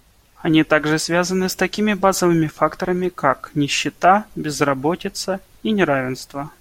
Они также связаны с такими базовыми факторами, как нищета, безработица и неравенство.